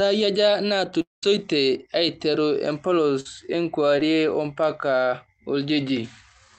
saai aja naatulusoitie aiteru empolos enkewarie ompaka oljiji